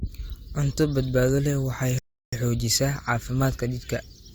Cunto badbaado leh waxay xoojisaa caafimaadka jidhka.